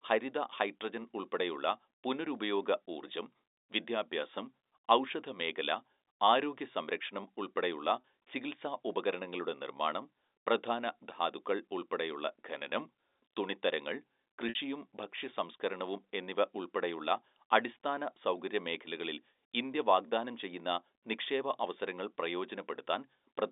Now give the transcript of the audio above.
ഹരിത hydrogen ഉൾപ്പെടെയുള്ള പുനരുപയോഗ ഊർജം, വിദ്യാഭ്യാസം, ഔഷധമേഖല, ആരോഗ്യസംരക്ഷണം ഉൾപ്പെടെയുള്ള ചികിത്സാ ഉപകരണങ്ങളുടെ നിർമാണം, പ്രധാന ധാതുക്കൾ ഉൾപ്പെടെയുള്ള ഖനനം, തുണിത്തരങ്ങൾ, കൃഷിയും ഭക്ഷ്യ സംസ്കരണവും എന്നിവ ഉൾപ്പെടെയുളള അടിസ്ഥാനസൗകര്യ മേഖലകളിൽ ഇന്ത്യ വാഗ്ദാനം ചെയ്യുന്ന നിക്ഷേപ അവസരങ്ങൾ പ്രയോജനപ്പെടുത്താൻ